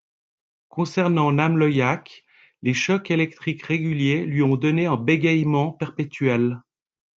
Concernant Namloyak, les chocs électriques réguliers lui ont donné un bégaiement perpétuel.